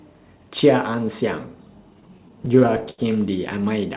Chia Ann Siang Joaquim D'almeida